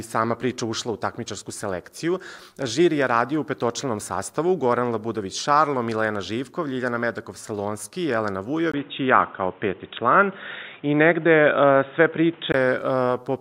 sama priča ušla u takmičarsku selekciju. Žiri je radio u petočlanom sastavu, Goran Labudović Šarlo, Milena Živkov, Ljiljana Medakov-Salonski, Jelena Vujović i ja kao peti član. I negde sve priče po